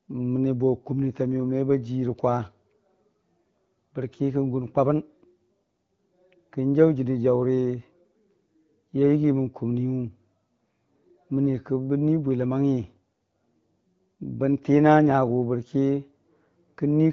məni bo kuum nii tamiyʊ meta jiirə kwa bərkikən gun kwabən kən jaʊ jənii jaʊri ya yəgiimən kuuniiyu mənii bo kən nuii bwiləmangngi bən tina nyagʊ bərki kən nuii